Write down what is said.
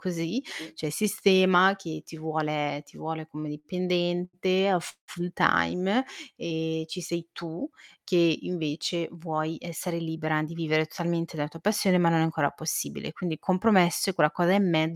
così, cioè sistema che ti vuole, ti vuole come dipendente full time e ci sei tu che invece vuoi essere libera di vivere totalmente la tua passione ma non è ancora possibile. Quindi il compromesso è quella cosa in mezzo